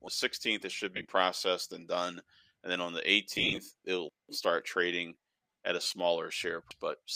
on the 16th, it should be processed and done, and then on the 18th, it'll start trading at a smaller share, but